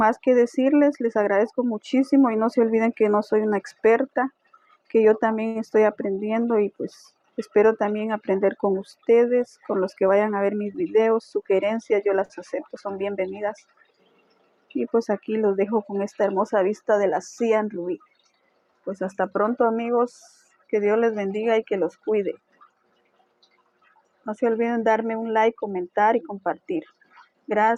más que decirles, les agradezco muchísimo y no se olviden que no soy una experta, que yo también estoy aprendiendo y pues espero también aprender con ustedes, con los que vayan a ver mis videos, sugerencias, yo las acepto, son bienvenidas. Y pues aquí los dejo con esta hermosa vista de la Cian Pues hasta pronto amigos, que Dios les bendiga y que los cuide. No se olviden darme un like, comentar y compartir.